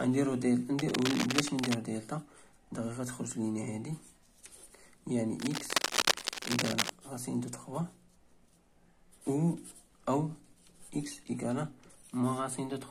غنديرو ديل نديرو بلاش نديرو دلتا دغيا غتخرج لينا هادي يعني اكس ايكالا راسين دو تخوا و أو إكس إيكالا موان راسين دو تخوا